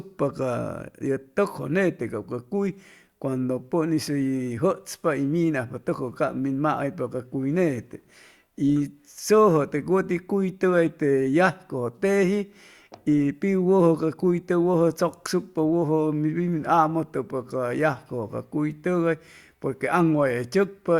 uy cuando pun is justpa y minajpa tucju cab maaypa ca cuy nete y suju te wuti cuy nete te yaj cuju teji y pi wuju ca cuy tugay pi wuju tsucshucpa wuju min win amu tupa ca yajcu ca cuy tugay porque ang waye tsucpa